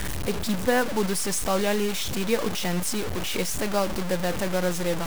Ekipe bodo sestavljali štirje učenci od šestega do devetega razreda.